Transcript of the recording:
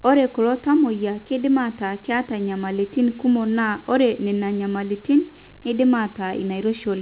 ore kulo tamuoyia keidim ataa keeta inyamalitin kumok naa ore nenanyamalitin neidim aataa inairoshi